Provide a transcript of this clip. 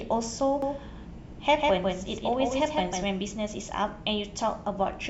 also happens it always happens when business is up and you talk about